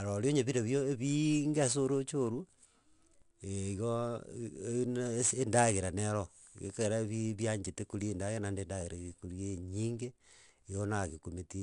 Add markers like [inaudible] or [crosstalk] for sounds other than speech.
arorio onye bire bio ebiiiinge ase oroche oru, [hesitation] igo u- u- na ase endagera nero, ekere bi bianchete koria endagera naende endagera gekoria enyinge igo nagekumetie